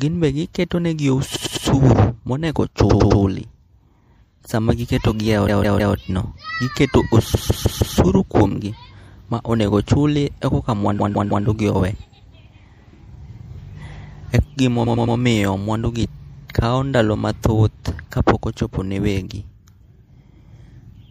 gi be giketonegi osuru monego chuli samagiketogi e otno giketo osuru kuomgi monego ochuli eka mwandugi owe, e gimomiyo mwandugi kao ndalo mathoth ka pok ochopone gi wegi .